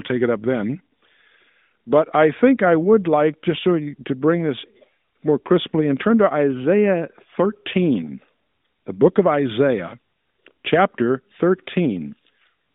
take it up then. But I think I would like, just so you, to bring this more crisply, and turn to Isaiah 13, the book of Isaiah, chapter 13,